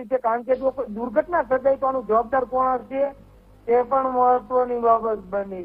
કરી છે કારણ કે જો દુર્ઘટના સર્જાય તો આનું જવાબદાર કોણ છે તે પણ મહત્વની બાબત બની